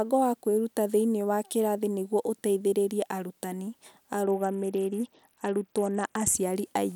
wa kwĩrutĩra thĩinĩ wa kĩrathi nĩguo ũteithie arutani, arũgamĩrĩri, arutwo na aciari